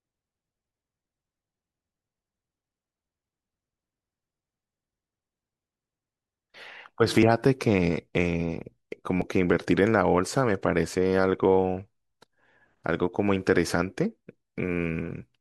Pues fíjate que eh, como que invertir en la bolsa me parece algo, algo como interesante. Mm,